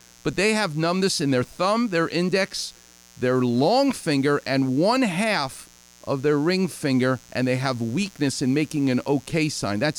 but they have numbness in their thumb, their index, their long finger, and one half of their ring finger and they have weakness in making an okay sign. That's